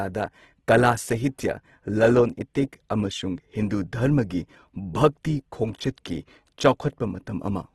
ꯀꯂꯥ, ꯁꯥꯍꯤꯠꯇ꯭ꯌ, ꯂꯂꯣꯟ ꯏꯇꯤꯛ ꯑꯃꯁꯨꯡ ꯍꯤꯟꯗꯨ ꯙꯔꯃꯒꯤ ꯚꯛꯇꯤ ꯈꯣꯡꯆꯠꯀꯤ ꯆꯥꯎꯈꯠꯄ ꯃꯇꯝ ꯑꯃ